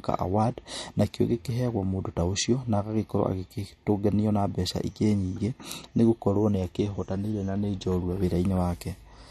award, nakĩo gĩkĩheagwo mũndũ ta ũcio, na agagĩkorwo agĩtũnganio na mbeca ingĩ nyingĩ, nĩgũkorwo nĩ akĩĩhotanĩire na nĩ njorua wĩra-inĩ wake.